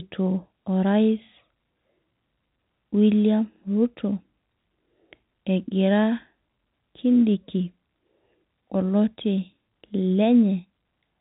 orais William Ruto, egira Kindiki, oloti lenye,